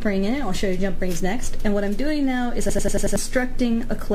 ring in it. I'll show you jump rings next. And what I'm doing now is constructing a clay